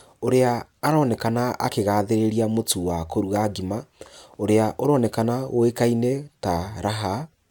ũrĩa aronekana akĩgathĩrĩria mũtu wa kũruga ngima, ũrĩa ũronekana ũĩkaine ta Raha